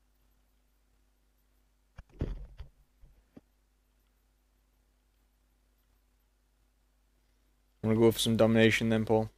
Wanna go for some domination then, Paul?